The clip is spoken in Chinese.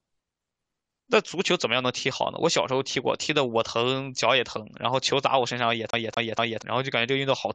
那足球怎么样能踢好呢？我小时候踢过，踢的我疼，脚也疼，然后球砸我身上也然后就感觉这个运动好